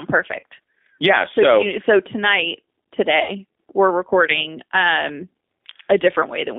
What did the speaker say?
perfect yeah so so, you, so tonight today we're recording um a different way than